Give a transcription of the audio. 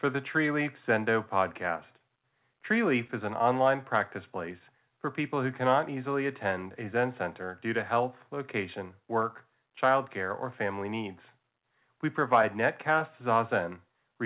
the Tree Leaf Zendo podcast. Tree Leaf is an online practice place for people who cannot easily attend a Zen center due to health, location, work, childcare, or family needs. We provide netcast zazen,